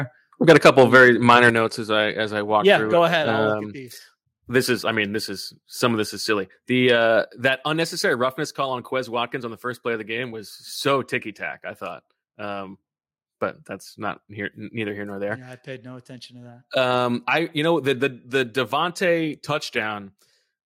We've got a couple of very minor notes as I as I walk. Yeah, through. go ahead. Um, this is I mean this is some of this is silly. The uh that unnecessary roughness call on Quez Watkins on the first play of the game was so ticky tack. I thought, um, but that's not here neither here nor there. Yeah, I paid no attention to that. Um, I you know the the the DeVonta touchdown.